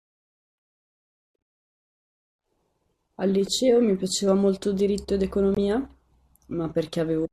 Al liceo mi piaceva molto diritto ed economia, ma perché avevo una